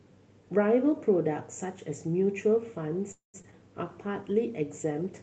rival products such as mutual funds are partly exempt